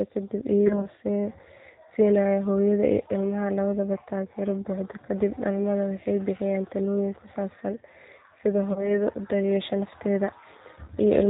si dhow u eegaan xaaladda ilmaha oo ay cabbiraan heerkulka jirkiisa hadii uu aad u sarreeyo waa inay si